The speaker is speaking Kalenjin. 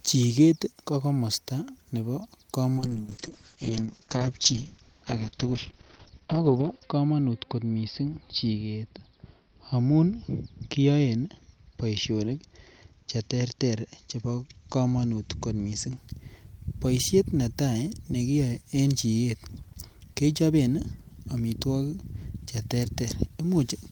Chikeet ko komosta nebo komanut en kapchi age tugul, akobo komanut kot mising chikeet amun kiyoen boisionik cheterter chebo komanut kot mising, boisiet netai nekiyoe en chikeet, kechoben ii amitwokik cheterter, imuch